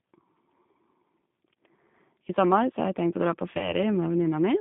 I sommer så har jeg tenkt å dra på ferie med venninna mi.